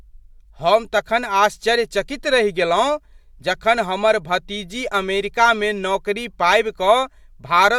हम तखन आश्चर्यचकित रहि गेलहुँ जखन हमर भतीजी अमेरिकामे नौकरी पाबि कऽ